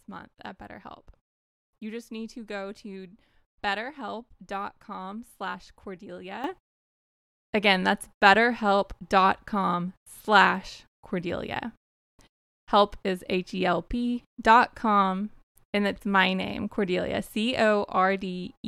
month at BetterHelp. You just need to go to betterhelp.com slash Cordelia Again, that's betterhelp.com slash Cordelia. Help is H E L P dot com, and that's my name, Cordelia, C O R D